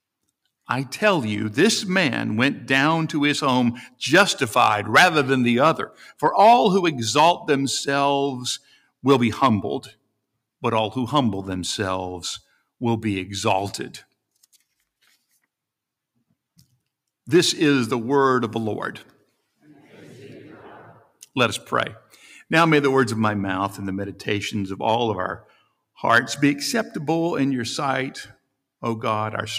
I tell you, this man went down to his home justified rather than the other. For all who exalt themselves will be humbled, but all who humble themselves will be exalted. This is the word of the Lord. Let us pray. Now may the words of my mouth and the meditations of all of our hearts be acceptable in your sight, O God, our